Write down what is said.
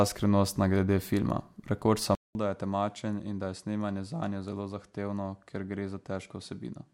skrivnostna glede filma, rekoč samo, da je temačen in da je snemanje zanjo zelo zahtevno, ker gre za težko vsebino